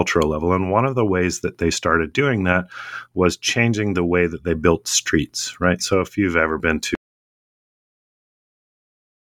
cultural level. And one of the ways that they started doing that was changing the way that they built streets, right? So if you've ever been to